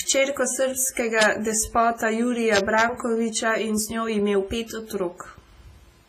hčerko srbskega despota Jurija Brankovića, in z njo imel pet otrok.